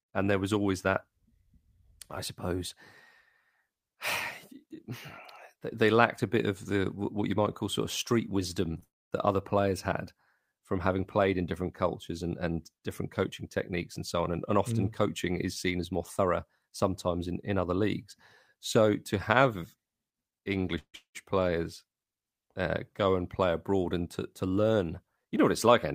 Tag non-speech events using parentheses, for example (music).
and there was always that, I suppose, (sighs) they lacked a bit of the what you might call sort of street wisdom that other players had from having played in different cultures and, and different coaching techniques and so on. And, and often mm. coaching is seen as more thorough sometimes in, in other leagues. So to have English players uh, go and play abroad and to, to learn, you know what it's like, Andy.